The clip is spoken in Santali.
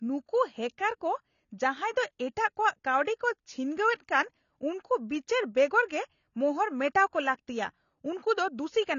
ᱱᱩᱝᱠᱩ ᱦᱮᱠᱟᱨ ᱠᱚ ᱡᱟᱦᱟᱭ ᱫᱚ ᱮᱴᱟᱜ ᱠᱚᱣᱟᱜ ᱠᱟᱹᱣᱰᱤᱠᱚ ᱪᱷᱤᱱᱜᱟᱹᱣ ᱮᱫ ᱠᱟᱱ ᱩᱝᱠᱩ ᱵᱤᱪᱟᱹᱨ ᱵᱮᱜᱚᱨᱜᱮ ᱢᱚᱦᱚᱨ ᱢᱮᱴᱟᱣ ᱠᱚ ᱞᱟᱹᱜᱛᱤᱭᱟ ᱾ ᱩᱝᱠᱩ ᱫᱚ ᱫᱩᱥᱤ